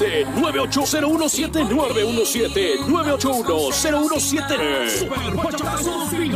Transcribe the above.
917-981-0179. 917-981-0179. Super 2012